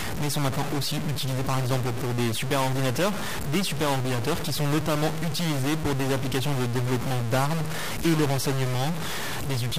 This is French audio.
mais sont maintenant aussi utilisés par exemple pour des superordinateurs, des superordinateurs qui sont notamment utilisés pour des applications de développement d'armes et le renseignement, des